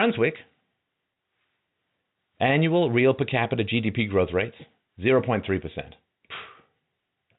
Brunswick, annual real per capita GDP growth rates 0.3%.